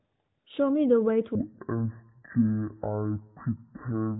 Show Me The Way to S J I